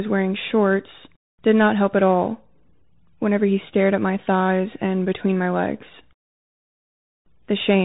was wearing shorts did not help at all whenever he stared at my thighs and between my legs. The shame,